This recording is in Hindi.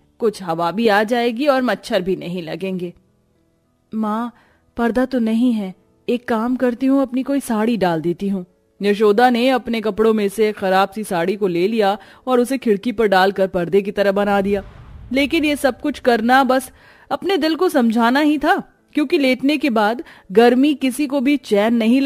कुछ हवा भी आ जाएगी और मच्छर भी नहीं लगेंगे माँ पर्दा तो नहीं है एक काम करती हूँ अपनी कोई साड़ी डाल देती हूँ यशोदा ने अपने कपड़ों में से खराब सी साड़ी को ले लिया और उसे खिड़की पर डालकर पर्दे की तरह बना दिया लेकिन ये सब कुछ करना बस अपने दिल को समझाना ही था क्योंकि लेटने के बाद गर्मी किसी को भी चैन नहीं